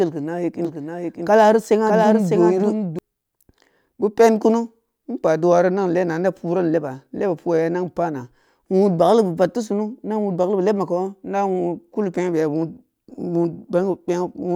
geul keu naye kin kalari seng’a dun dooiri beu pen kunu in pa dowari in dan leena ida puu dan leba in leba pwai geu in dan pana in bagalu be vat teu sunu ida wud bagalu be lebmma koh ida wudkulu peng’u beya